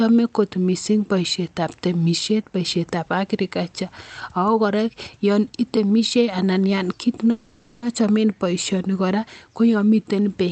achame kot missing' poishet ap temisiet, poishet ap agriculture ako kora yan itemishei anan ya kiit ne achame poishoni kora ko yan miteen peek.